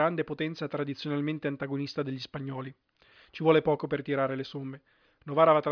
grande potenza tradizionalmente antagonista degli spagnoli. Ci vuole poco per tirare le somme. Novara va